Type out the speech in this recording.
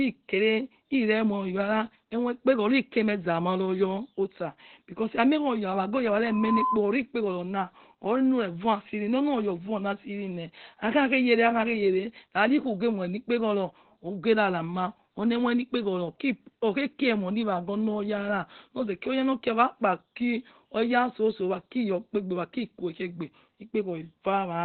ikere iremo aiwara emokpeghoro ikere me zo' moooyo osa because aimia oya magha oya khamie lekpa ohire vo'as ri le ulo lo oya vcasici akha kha rele akhakha ge rele khaci ughe moile ughe ra ramia olemoile ekpeghoro ra oghe kire emo yolo oyara loze kira wakpa kiri oya soso wa kiri iyokpe aigbe ekpeghoro vawa